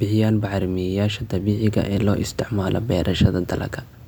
bixiyaan bacrimiyeyaasha dabiiciga ah ee loo isticmaalo beerashada dalagga.